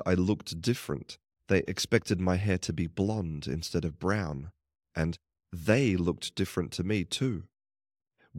I looked different. They expected my hair to be blonde instead of brown, and they looked different to me, too.